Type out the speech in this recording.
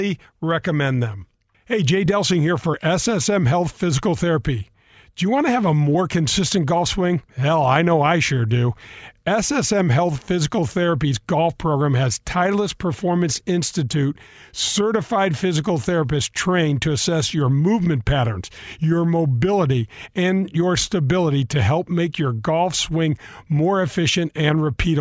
recommend them. Hey, Jay Delsing here for SSM Health Physical Therapy. Do you want to have a more consistent golf swing? Hell, I know I sure do. SSM Health Physical Therapy's golf program has Titleist Performance Institute certified physical therapists trained to assess your movement patterns, your mobility, and your stability to help make your golf swing more efficient and repeatable.